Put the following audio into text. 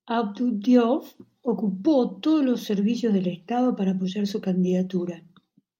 Abdou Diouf ocupó todos los servicios del estado para apoyar su candidatura.